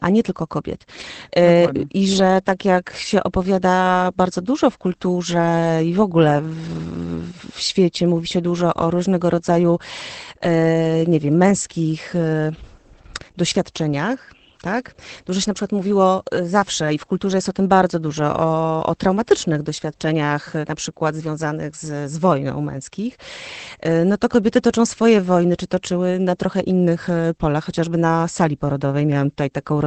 a nie tylko kobiet. Y, I że tak jak się opowiada bardzo dużo w kulturze i w ogóle w, w świecie mówi się dużo o różnego rodzaju, y, nie wiem, męskich y, doświadczeniach, tak? Dużo się na przykład mówiło y, zawsze i w kulturze jest o tym bardzo dużo, o, o traumatycznych doświadczeniach, y, na przykład związanych z, z wojną męskich. Y, no to kobiety toczą swoje wojny, czy toczyły na trochę innych polach, chociażby na sali porodowej. Miałam tutaj taką